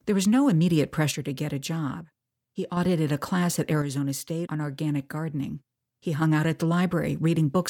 There was no immediate pressure to get a job. He audited a class at Arizona State on organic gardening. He hung out at the library reading books